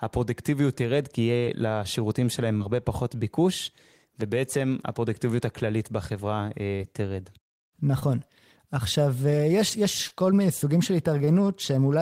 הפרודקטיביות ירד כי יהיה לשירותים שלהם הרבה פחות ביקוש, ובעצם הפרודקטיביות הכללית בחברה אה, תרד. נכון. עכשיו, אה, יש, יש כל מיני סוגים של התארגנות שהם אולי